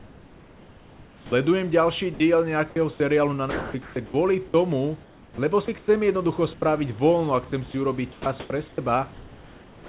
Sledujem ďalší diel nejakého seriálu na Netflixe kvôli tomu, lebo si chcem jednoducho spraviť voľno a chcem si urobiť čas pre seba,